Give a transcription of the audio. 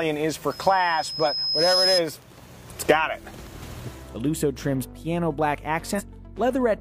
is for class, but whatever it is, it's got it. The Lusso trim's piano black accents leatherette